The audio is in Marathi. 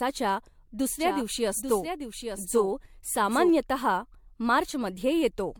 दुसऱ्या दिवशी असतो, जो सामान्यतः मार्चमध्ये येतो.